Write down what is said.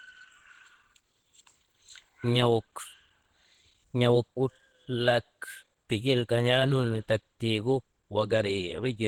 N̰awuk, n̰awuk kulak tigin gan̰aanun nindak tiigu wakari rijil